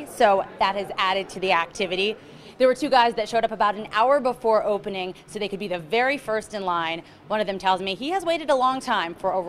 so that has added to the activity. There were two guys that showed up about an hour before opening so they could be the very first in line. One of them tells me he has waited a long time for Aurora